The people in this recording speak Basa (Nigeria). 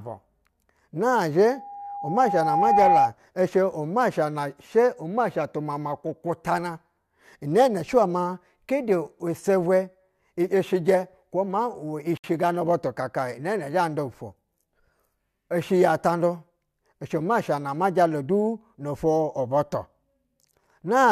Nazhɛ umasha na ama nai ɛhɛ umasha umamakukuta na. nɛɛnɛ keƌe isɛbwɛ i ishijɛ uwɛ ma i ishiganɛ butu kakaye-o nɛɛnɛ zha nda fwu-o ishɛ yi tanƌu ishɛ nɛɛ nɛ ma jala du nofwo u butu